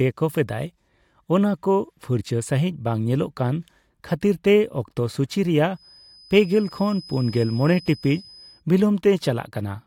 Take off ᱮᱫᱟᱭ, ᱚᱱᱟ ᱠᱚ ᱯᱷᱟᱨᱪᱟ ᱥᱟᱸᱦᱤᱪ ᱵᱟᱝ ᱧᱮᱞᱚᱜ ᱠᱟᱱ ᱠᱷᱟᱹᱛᱤᱨᱛᱮ ᱚᱠᱛᱚ ᱥᱩᱪᱤ ᱨᱮᱭᱟᱜ ᱯᱮᱜᱮᱞ ᱠᱷᱚᱱ ᱯᱩᱱᱜᱮᱞ ᱢᱚᱲᱮ ᱴᱤᱯᱤᱡ ᱵᱤᱞᱚᱢᱛᱮ ᱪᱟᱞᱟᱜ ᱠᱟᱱᱟ ᱾